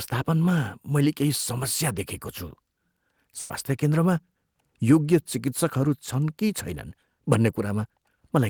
व्यवस्थापनमा मैले केही समस्या देखेको छु। स्वास्थ्य केन्द्रमा योग्य चिकित्सकहरू छन् कि छैनन् भन्ने कुरामा मलाई